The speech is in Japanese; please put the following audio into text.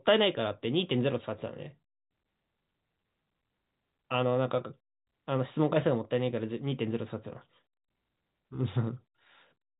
たいないからって2.0使ってたのね。あの、なんか、あの、質問回数がもったいないからじゅ2.0使ってたの。うん